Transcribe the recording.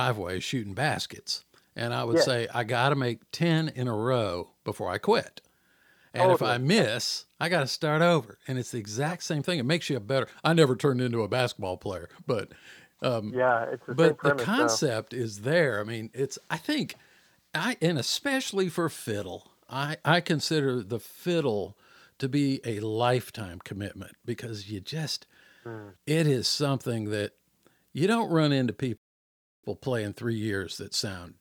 driveway shooting baskets. And I would say, I got to make 10 in a row before I quit. And oh, if I miss, I got to start over. And it's the exact same thing. It makes you a better. I never turned into a basketball player, but um, yeah, it's the but the concept though. is there. I mean, it's I think I and especially for fiddle, I I consider the fiddle to be a lifetime commitment because you just mm. it is something that you don't run into people playing three years that sound